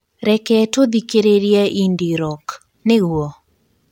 reke tũthikĩrĩrie indie rock, nĩguo